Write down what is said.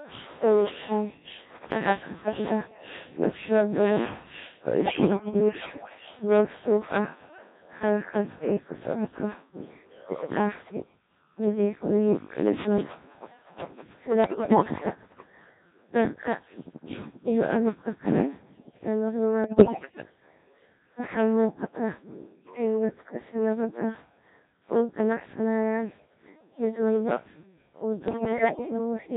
Sawirkaan waxa ka socda dad tiro badan oo isugu yimid goob suuq ah halkaasoo ay ka socoto isdhaafsi badeecooyin kala duwan sida khudaarta dharka iyo agabka kale ee nolol maalmeedka waxa muuqata in dadka si nabad ah u ganacsanayaan mid walbana uu doonayo inuu wax